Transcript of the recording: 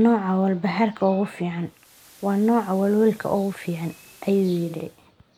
nooca walbahaarka ugu fiican, waa nooca welwelka ugu fiican, ayuu yidhi.